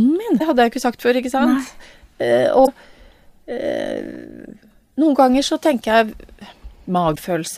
min', det hadde jeg ikke sagt før, ikke sant? og noen ganger så tenker jeg magefølelse.